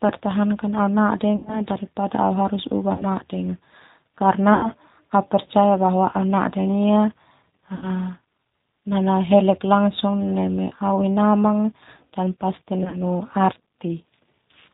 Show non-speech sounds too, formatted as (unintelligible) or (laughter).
pertahankan au nadena daripada au harus au ubah nade karna au percaya bahwa. (unintelligible)